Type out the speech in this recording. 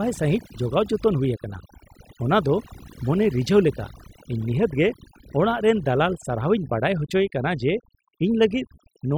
ᱥᱟᱹᱦᱤᱡ ᱡᱚᱜᱟᱣ ᱡᱚᱛᱚᱱ ᱦᱩᱭ ᱟᱠᱟᱱᱟ ᱚᱱᱟᱫᱚ ᱢᱚᱱᱮ ᱨᱤᱡᱷᱟᱹᱣ ᱞᱮᱠᱟ ! ᱤᱧ ᱱᱤᱦᱟᱹᱛᱜᱮ ᱚᱲᱟᱜ ᱨᱮᱱ ᱫᱟᱞᱟᱞ ᱥᱟᱨᱦᱟᱣᱤᱧ ᱵᱟᱲᱟᱭ ᱦᱚᱪᱚᱭᱮ ᱠᱟᱱᱟ ᱡᱮ ᱤᱧ ᱞᱟᱹᱜᱤᱫ